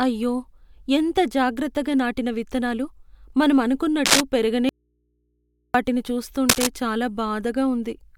అయ్యో, ఎంత జాగ్రత్తగా నాటిన విత్తనాలు మనం అనుకున్నట్టు పెరగనేలేదు. వాటిని చూస్తుంటే చాలా బాధగా ఉంది.